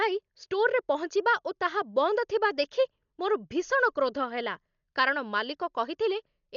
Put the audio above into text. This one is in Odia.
ଚଳାଇ ଷ୍ଟୋର୍‌ରେ ପହଞ୍ଚିବା ଓ ତାହା ବନ୍ଦ ଥିବା ଦେଖି ମୋର ଭୀଷଣ କ୍ରୋଧ ହେଲା, କାରଣ ମାଲିକ କହିଥିଲେ